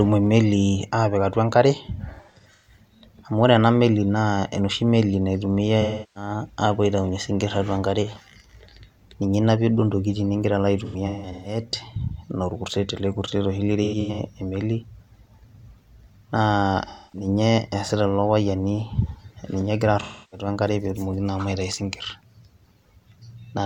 emeli aapik atua enkare. Amu ena meli naa enoshi meli naitumiyai apuo aitainyue isinkirr tiatua enkare. Ninye inapie duo intokitin nilo aitumiya, enaa enet enaa olkuset ele kurset oshi oreyieki akeyei emeli naa ninye easita lelo payiani ninye egira enkare peyie etumokini aitayu isinkir naa